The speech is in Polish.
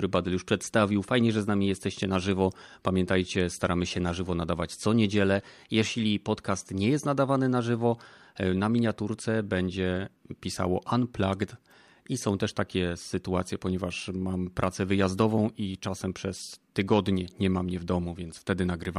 Badyl już przedstawił. Fajnie, że z nami jesteście na żywo. Pamiętajcie, staramy się na żywo nadawać co niedzielę. Jeśli podcast nie jest nadawany na żywo, na miniaturce będzie pisało Unplugged i są też takie sytuacje, ponieważ mam pracę wyjazdową i czasem przez tygodnie nie mam mnie w domu, więc wtedy nagrywamy